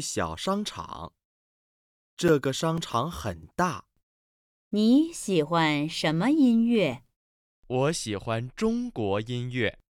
小商场。这个商场很大。你喜欢什么音乐？我喜欢中国音乐。